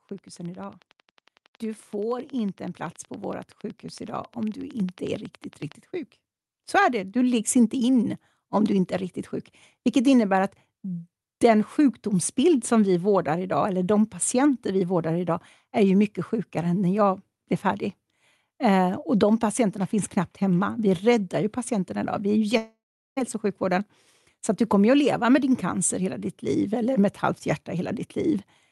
sjukhusen idag du får inte en plats på vårt sjukhus idag om du inte är riktigt, riktigt sjuk. Så är det, du läggs inte in om du inte är riktigt sjuk, vilket innebär att den sjukdomsbild som vi vårdar idag, eller de patienter vi vårdar idag, är ju mycket sjukare än när jag blev färdig. Eh, och de patienterna finns knappt hemma. Vi räddar ju patienterna idag. Vi är ju hälso och sjukvården. Så att du kommer ju att leva med din cancer hela ditt liv, eller med ett halvt hjärta hela ditt liv.